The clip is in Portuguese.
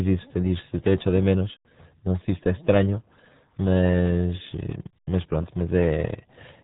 diz isso, diz-se techo de menos, não se diz isso, é estranho, mas, eh, mas pronto, mas é,